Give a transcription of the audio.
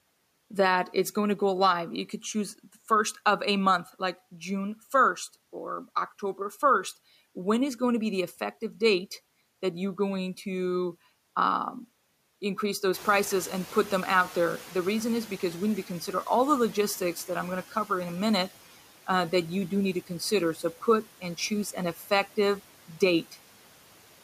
that it's going to go live. You could choose the first of a month, like June 1st or October 1st. When is going to be the effective date that you're going to um, increase those prices and put them out there. The reason is because we need to consider all the logistics that I'm going to cover in a minute uh, that you do need to consider. So put and choose an effective date.